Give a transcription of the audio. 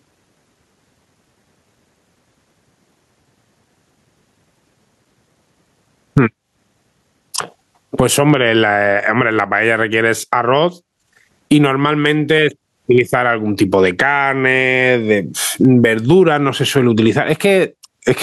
Mm. Pues hombre, la, eh, hombre, la paella requieres arroz y normalmente es utilizar algún tipo de carne, de pf, verduras, no se suele utilizar. Es que es que